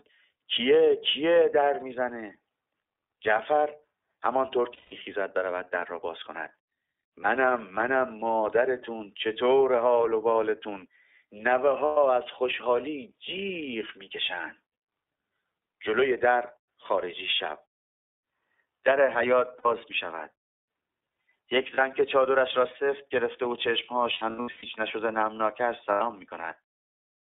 کیه کیه در میزنه جعفر همانطور که میخیزد برود در را باز کند منم منم مادرتون چطور حال و بالتون نوه ها از خوشحالی جیغ میکشند جلوی در خارجی شب در حیات باز می شود یک زن که چادرش را سفت گرفته و چشمهاش هنوز هیچ نشده نمناک است سلام می کند